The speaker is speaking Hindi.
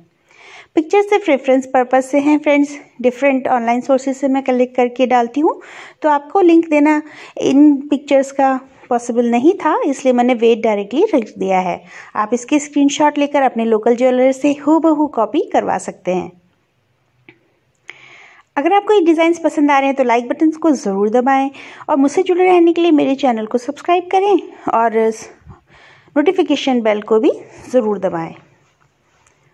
पिक्चर सिर्फ रेफरेंस पर्पज़ से हैं फ्रेंड्स डिफरेंट ऑनलाइन सोर्सेज से मैं कलेक्ट करके डालती हूँ तो आपको लिंक देना इन पिक्चर्स का पॉसिबल नहीं था इसलिए मैंने वेट डायरेक्टली रख दिया है आप इसके स्क्रीनशॉट लेकर अपने लोकल ज्वेलर से बहू कॉपी करवा सकते हैं अगर आपको ये डिज़ाइन पसंद आ रहे हैं तो लाइक बटन्स को ज़रूर दबाएँ और मुझसे जुड़े रहने के लिए मेरे चैनल को सब्सक्राइब करें और नोटिफिकेशन बेल को भी ज़रूर दबाएं